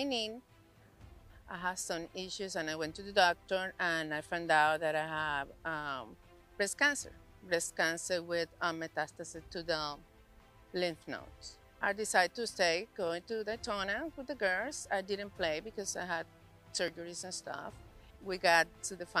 training, I had some issues, and I went to the doctor, and I found out that I have um, breast cancer breast cancer with a uh, metastasis to the lymph nodes. I decided to stay going to Daytona with the girls. I didn't play because I had surgeries and stuff. We got to the